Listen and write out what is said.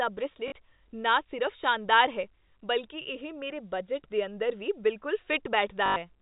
ਦਾ bracelet ਨਾ ਸਿਰਫ਼ ਸ਼ਾਨਦਾਰ ਹੈ, ਬਲਕਿ ਇਹ ਮੇਰੇ ਬਜਟ ਦੇ ਅੰਦਰ ਵੀ ਬਿਲਕੁਲ ਫਿੱਟ ਬੈਠਦਾ ਹੈ।